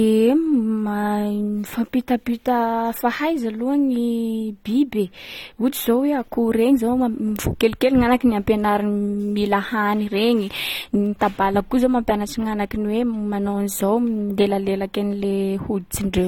Ie, mahay mifampitampita fahaiza aloha gny biby e. Ohatsy zao hoe akoho reny zao am- vao kelikely gn'agnakiny ampianariny m- mila hany regny. Ny tabalaky koa zao mampianatsy gn'agnakiny hoe manao an’izao milelalelaky an’le hoditsindreo